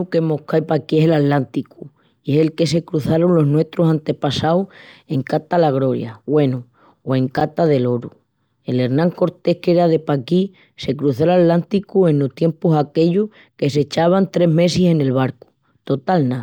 que mos cai paquí es el Atlánticu i es el que se cruzarun los nuestrus antepassaus en cata la groria, güenu, o en cata del oru. El Hernán Cortés, qu'era de paquí, se cruzó l'Atlánticu enos tiempus aquellus que s'echavan tres mesis en el barcu. Total ná.